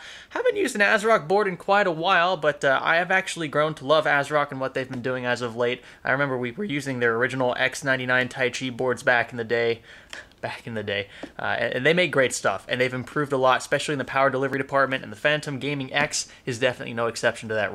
haven't used an ASRock board in quite a while, but uh, I have actually grown to love ASRock and what they've been doing as of late. I remember we were using their original X99 Taichi boards back in the day back in the day. Uh, and they made great stuff, and they've improved a lot, especially in the power delivery department, and the Phantom Gaming X is definitely no exception to that